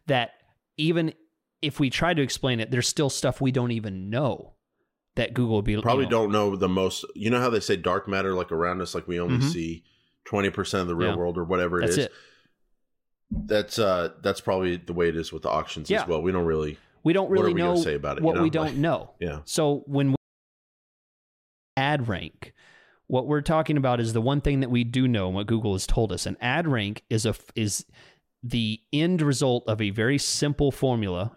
that even if we try to explain it, there's still stuff we don't even know that Google will be probably you know, don't know the most. You know how they say dark matter like around us, like we only mm-hmm. see twenty percent of the real yeah. world or whatever it that's is. It. That's uh that's probably the way it is with the auctions yeah. as well. We don't really we don't really what know what you know? we don't like, know. Yeah. So when we ad rank, what we're talking about is the one thing that we do know and what Google has told us. And ad rank is a is the end result of a very simple formula,